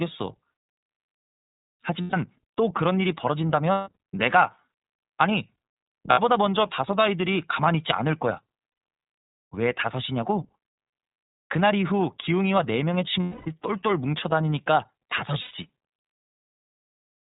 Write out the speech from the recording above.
모르겠어. 하지만 또 그런 일이 벌어진다면 내가, 아니, 나보다 먼저 다섯 아이들이 가만히 있지 않을 거야. 왜 다섯이냐고? 그날 이후 기웅이와 네 명의 친구들이 똘똘 뭉쳐 다니니까 다섯이지.